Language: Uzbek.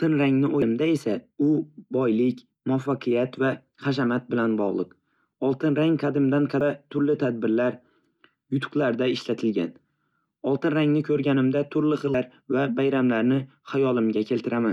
rangni o'ylaganimda esa, u boylik, muvaffaqiyat va hashamat bilan bog'liq. Oltin rang qadimdan va turli tadbirlar va yutuqlarda ishlatilgan. Oltin rangni ko'rganimda, turli xil g'alabalar va bayramlarni xayolimga keltiraman.